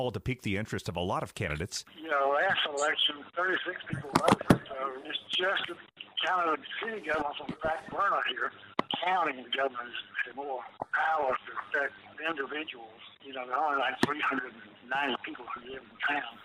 to pique the interest of a lot of candidates. You know, last election, 36 people voted, so uh, it's just kind of a city got off on the back burner here county governors have more power to affect individuals. You know, there are only like 390 people who live in town.